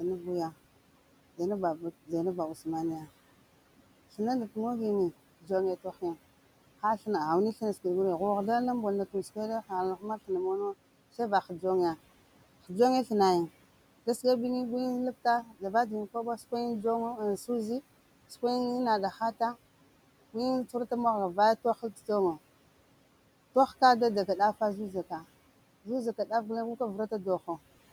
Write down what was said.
zainabu ya, zainabu wa bach, zainabuwa usman ya, sləŋgu, nnda t'mog yiŋ, dzoŋŋno togh yiŋ, ha sləna, haha sləna haha sləna siɗ ghughəzla lambol na t'und səkweɗe ha həma sləna mundu wo se ghə dzoŋ ya ghə dzoŋo slənayin t'skeb yiŋi gu yiŋ labta, dzava dza yiŋ koɓo guyin səkwa t dzoŋo ŋ suzi səkwayin ina da hata, gu yin cuhurata mahga vaye tghəl t'dzoŋo, togh ka dada ka ɗafa zuzaka, zuzaka daf guleŋ guka vəra ta ɗogho